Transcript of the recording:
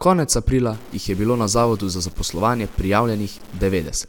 Konec aprila jih je bilo na zavodu za zaposlovanje prijavljenih devetdeset.